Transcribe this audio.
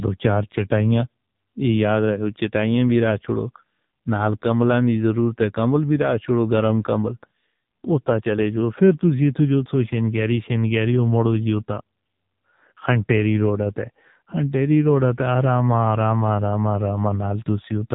دو چار چٹائیاں۔ یہ یاد رہو چٹائیاں بھی راہ چھوڑو۔ نال کمبلان دی ضرورت ہے۔ کمبل بھی راہ چھوڑو گرم کمبل۔ اتا چلے جیو۔ پھر تسی اتھو جاؤ تو شنگیری شنگیری ہو موڈو جیو تاں۔ ہنٹیری روڈا تے۔ ہنٹیری روڈا تے آرام آرام آرام آرام نال تسی اتھا